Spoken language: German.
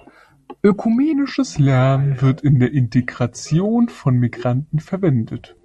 Ökumenisches Lernen wird in der Integration von Migranten verwendet.